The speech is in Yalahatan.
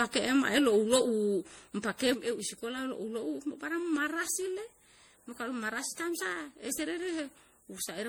pake mae lou lou umpakeu sekolah lou lou barang marasi le mo kalu marasi tamsa eserere usahero